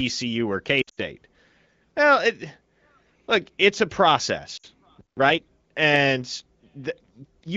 TCU or K State." Well, it, look, it's a process, right? And th- you